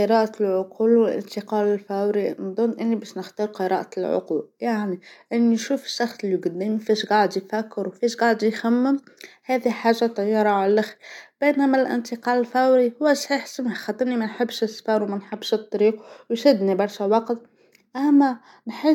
قراءة العقول والإنتقال الفوري نظن أني باش نختار قراءة العقول، يعني أني نشوف الشخص اللي قدامي كيفاش قاعد يفكر وكيفاش قاعد يخمم هاذي حاجه طياره عاللخر، بينما الإنتقال الفوري هو صحيح السفر خاطيني ما نحبش السفر وما نحبش الطريق ويشدني برشا وقت، أما نحس